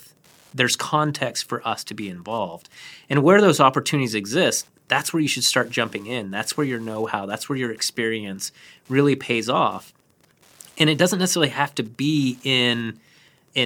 There's context for us to be involved. And where those opportunities exist, that's where you should start jumping in. That's where your know how, that's where your experience really pays off. And it doesn't necessarily have to be in